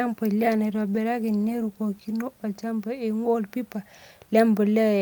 empulia naitobiraki nerukokino olchamba eing'ua olpipa lempulia